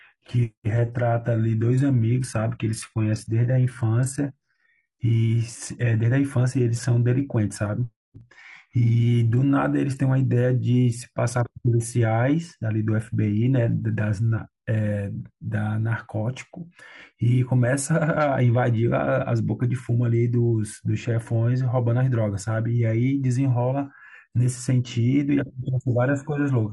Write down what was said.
que retrata ali dois amigos, sabe? Que eles se conhecem desde a infância. E se- é, desde a infância eles são delinquentes, sabe? E do nada eles têm uma ideia de se passar por policiais ali do FBI, né? d- Das, na- é, da narcótico. E começa a invadir a- as bocas de fumo ali dos, dos chefões, roubando as drogas, sabe? E aí desenrola nesse sentido e acontece várias coisas loucas